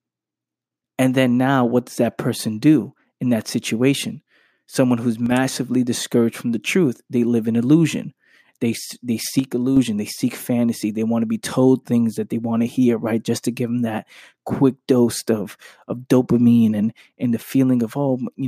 And then now, what does that person do in that situation? Someone who's massively discouraged from the truth, they live in illusion. They, they seek illusion, they seek fantasy, they want to be told things that they want to hear, right? Just to give them that quick dose of, of dopamine and, and the feeling of, oh, you